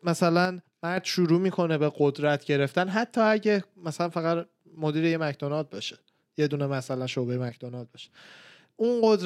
مثلا مرد شروع میکنه به قدرت گرفتن حتی اگه مثلا فقط مدیر یه مکدونالد باشه یه دونه مثلا شعبه مکدونالد باشه اون